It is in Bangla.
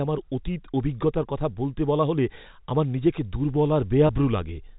আমার অতীত অভিজ্ঞতার কথা বলতে বলা হলে আমার নিজেকে দুর্বল আর বেআব্রু লাগে।